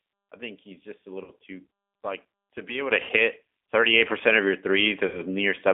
I think he's just a little too like to be able to hit 38% of your threes as a near seven